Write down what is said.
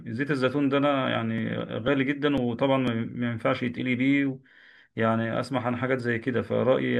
زيت الزيتون ده أنا يعني غالي جدا وطبعا ما ما ينفعش يتقلي بيه و- يعني أسمع عن حاجات زي كده فرأيي